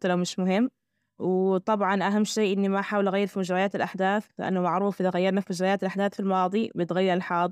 لو مش مهم طبعا أهم شي إني ما أحاول أغير في مجريات الأحداث، لأنه معروف إذا غيرنا في مجريات الأحداث في الماضى بيتغير الحاضر،